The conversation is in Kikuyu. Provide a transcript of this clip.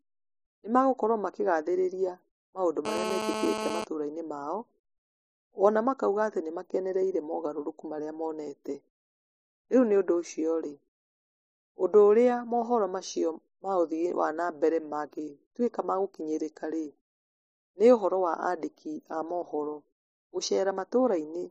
nĩmagũkorwo makĩgathĩrĩria maũndũ marĩa mekĩkĩte matũra-inĩ mao, na makauga atĩ nĩmakenereire mogarũrũku marĩa monete, rĩu nĩ ũndũ ũcio rĩ, ũndũ ũrĩa mohoro macio ma ũthii wa nambere mangĩtuĩka magũkinyĩrĩka rĩ, nĩ ũhoro wa andĩki a mohoro gũcera matũra-inĩ